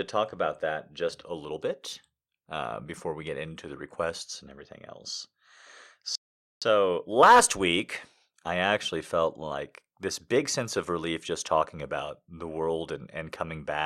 to talk about that just a little bit uh, before we get into the requests and everything else. So last week, I actually felt like this big sense of relief just talking about the world and, and coming back